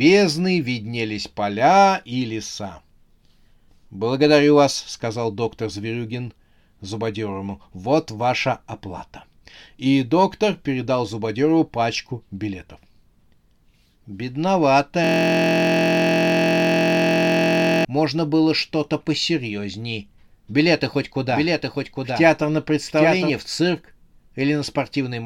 бездны виднелись поля и леса. «Благодарю вас», — сказал доктор Зверюгин Зубодерому. «Вот ваша оплата». И доктор передал Зубодеру пачку билетов. «Бедноватая «Можно было что-то посерьезней. Билеты хоть куда? В театр на представление, в цирк или на спортивный